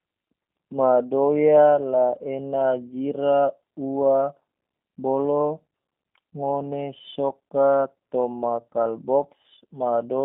ma doya la ena jira ua, bolo ngone soka toma kalbox ma